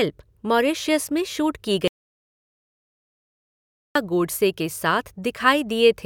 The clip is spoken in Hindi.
'हेल्प' मॉरीशस में शूट की गई गोडसे के साथ दिखाई दिए